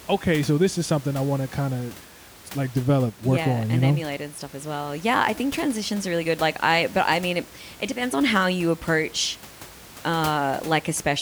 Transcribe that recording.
okay, so this is something I want to kind of like develop, work yeah, on, and know? emulate and stuff as well. Yeah, I think transitions are really good. Like I, but I mean, it, it depends on how you approach. Uh, like a special